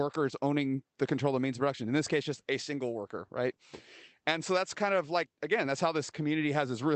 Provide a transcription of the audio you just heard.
workers owning the control of means of production. In this case, just a single worker, right? And so that's kind of like again, that's how this community has its root.